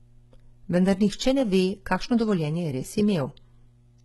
Vendar nihče ne ve, kakšno dovoljenje je res imel.